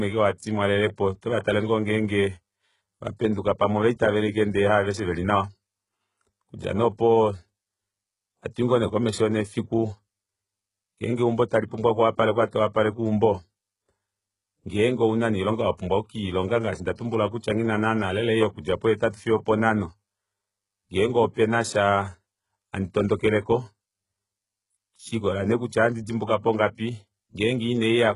ashike wati mwalelepo otovatale ngoo ngenge ovapenduka pamwe ovaitavela ashike ndee haaveshe veli nawa okudja nee opo hatuyi komesho nefiku ngenge eumbo otalipumbwa okuwapalekwa tali wapalekwa towapaleke eumbo ngenge ouna nee oilonga wapumbwa okukeilonga ngaashi ndatumbula kutya nghina naana lela ei yokudja po hetatu fiyo oponhano ngenge opena sha handi tondekeleko shikolela nee kutya ohandi dimbuka pongapi ngenge ina